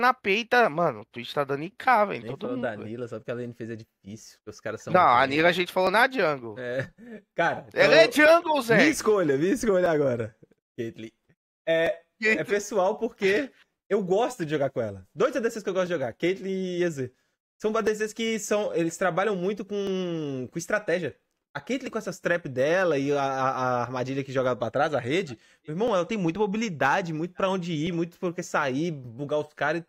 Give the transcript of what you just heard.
a peita. Mano, o Twitch tá dando cá, velho. Todo mundo. da Nila, só porque a Lane fez é difícil. Os caras são. Não, a Nila a gente falou na Jungle. É. Cara. Então... Ela é Jungle, Zé. Me escolha, me escolha agora. Caitlyn. É, é pessoal porque eu gosto de jogar com ela. Dois ADCs que eu gosto de jogar, Caitlyn e EZ. São ADCs que são, eles trabalham muito com, com estratégia. A Caitlyn com essas trap dela e a, a armadilha que joga para trás, a rede, meu irmão, ela tem muita mobilidade, muito para onde ir, muito porque sair, bugar os caras e